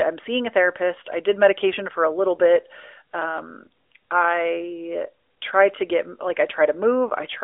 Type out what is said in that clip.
I'm seeing a therapist. I did medication for a little bit. Um, I try to get like I try to move. I try